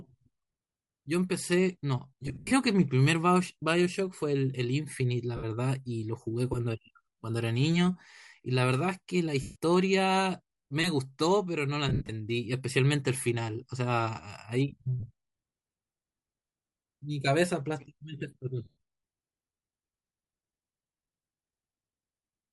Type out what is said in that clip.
Yo empecé, no, yo creo que mi primer Bio- BioShock fue el, el Infinite, la verdad, y lo jugué cuando cuando era niño. Y la verdad es que la historia me gustó, pero no la entendí, y especialmente el final. O sea, ahí mi cabeza plásticamente explotó.